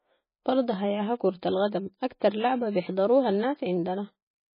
برضها ياها كورة القدم، اكتر لعبة بيحضروها الناس عندنا.